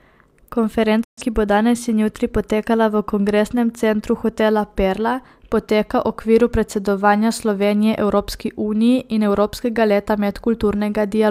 Konferenco, ki bo danes in jutri potekala v kongresnem centru hotela Perla, poteka okviru predsedovanja Slovenije Evropski uniji in Evropskega leta medkulturnega